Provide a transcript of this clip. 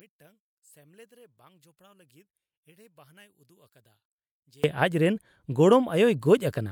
ᱢᱤᱫᱴᱟᱝ ᱥᱮᱢᱞᱮᱫ ᱨᱮ ᱵᱟᱝ ᱡᱚᱯᱚᱲᱟᱣ ᱞᱟᱹᱜᱤᱫ ᱮᱲᱮ ᱵᱟᱦᱟᱱᱟᱭ ᱩᱫᱩᱜ ᱟᱠᱟᱫᱟ ᱡᱮ ᱟᱡᱨᱮᱱ ᱜᱚᱲᱚᱢ ᱟᱭᱳᱭ ᱜᱚᱡ ᱟᱠᱟᱱᱟ